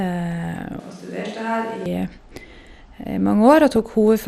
Og studerte her i i mange år og tok hovedfag